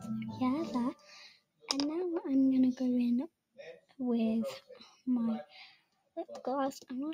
with my lip gloss. I'm not